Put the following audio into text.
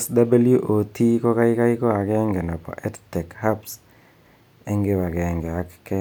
SWOT ko kikiai ko agenge nebo EdTech Hub's eng kibagenge ak